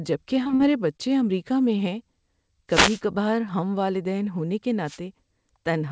جبکہ ہمارے بچے امریکہ میں ہیں، کبھی کبھار ہم والدین ہونے کے ناطے تنہا